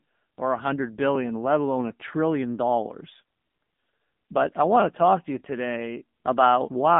or 100 billion, let alone a trillion dollars? But I want to talk to you today about why